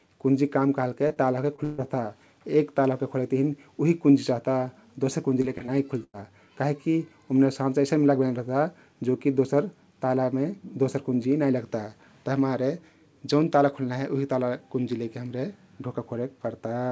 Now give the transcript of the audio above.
कुन्जीक काम कहलके ताला ओहके खुल्ना रहता । एक ताला ओहके खोलेक तहिन उहिक कुन्जी चहता । दोसर कुन्जी लैके नाई खुल्ता । काहिकी ओमने साँचा अइसन मिलाके बनाइल रहता कि दोसर तालामे दोसर कुन्जी नाई लग्ता । तभिमारे जउन ताला खुल्ना हे उहि ताल कुन्जी लैके हम्रे ढोका खोलेक पर्ता